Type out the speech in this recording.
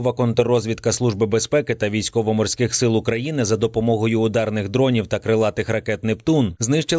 контррозвідка Служби безпеки та військово-морських сил України за допомогою ударних дронів та крилатих ракет Нептун знищили